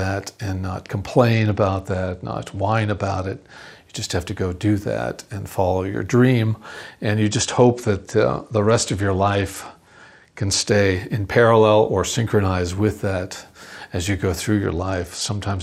that and not complain about that, not whine about it. You just have to go do that and follow your dream. And you just hope that uh, the rest of your life can stay in parallel or synchronize with that as you go through your life. Sometimes